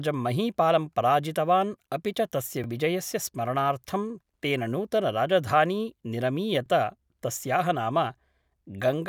महीपालं पराजितवान् अपि च तस्य विजयस्य स्मरणार्थं तेन नूतनराजधानी निरमीयत तस्याः नाम